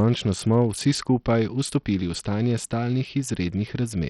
Dokončno smo, vsi skupaj, vstopili v stanje stalnih izrednih razmer.